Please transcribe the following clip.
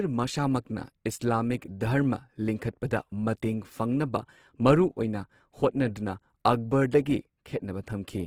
ꯃꯁꯥꯃꯛꯅ ꯏꯁꯂꯥꯃꯤꯛ ꯙꯔꯃ ꯂꯤꯡꯈꯠꯄꯗ ꯃꯇꯦꯡ ꯐꯪꯅꯕ ꯃꯔꯨꯑꯣꯏꯅ ꯍꯣꯠꯅꯗꯨꯅ ꯑꯛꯕꯔꯗꯒꯤ ꯈꯦꯠꯅꯕ ꯊꯝꯈꯤ꯫